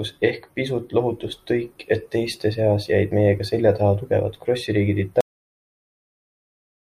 ehk pisut lohutust tõik, et teiste seas jäid meie selja taha tugevad krossiriigid Itaalia,